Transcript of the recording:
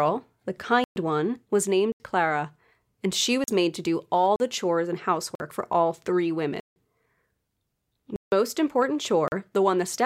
girl, the kind one, was named Clara, and she was made to do all the chores and housework for all three women. The most important chore, the one the